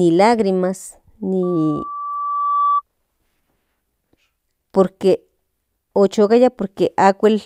lagrimas ni ochokaya por que akuel